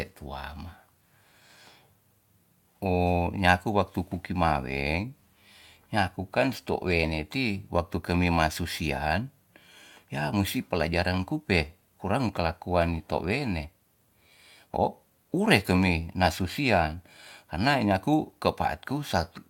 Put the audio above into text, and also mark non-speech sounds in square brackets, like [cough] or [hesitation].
tuama. [hesitation] nyaku waktu ki kimaweng nyaku kan tou wene ti waktu kami masu sian ya musi pelajaran kupe kurang kelakuan tou wene, o ure kemi na susian karena nyaku ke paat ku sa tu